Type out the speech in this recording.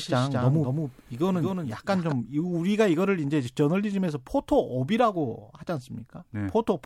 시장 너무 이거는 약간 좀 우리가 이거를 이제 저널리즘에서 포토업이라고 하지 않습니까? 네. 포토